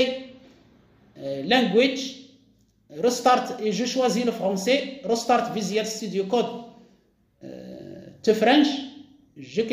euh, Language, Restart et je choisis le français, Restart Visual Studio Code euh, French. Je